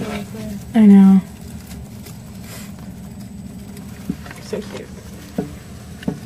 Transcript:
I know. So cute.